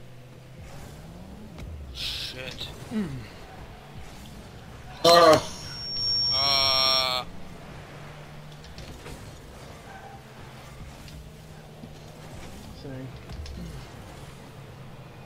Mm.